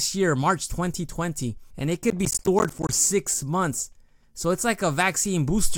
year, March 2020, and it could be stored for six months. So it's like a vaccine booster